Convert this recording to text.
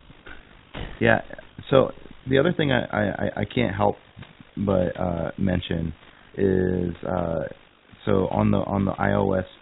Yeah. So the other thing I, I, I can't help but uh, mention is uh, so on the on the iOS